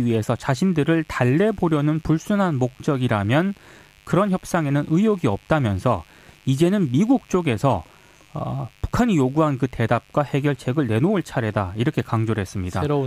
위해서 자신들을 달래보려는 불순한 목적이라면 그런 협상에는 의욕이 없다면서 이제는 미국 쪽에서 어, 북한이 요구한 그 대답과 해결책을 내놓을 차례다 이렇게 강조를 했습니다. 새로운